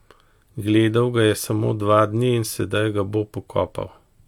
Gledal ga je samo dva dni in sedaj ga bo pokopal!